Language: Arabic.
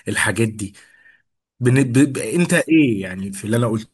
الحاجات دي بن... ب... ب... انت ايه يعني في اللي انا قلت